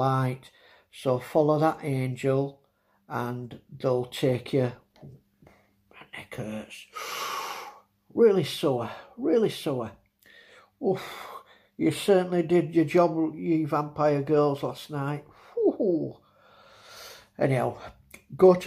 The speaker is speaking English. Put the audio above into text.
light so follow that angel and they'll take you. My neck hurts. Really sore, really sore. Oof, you certainly did your job, you vampire girls, last night. Ooh. Anyhow, go to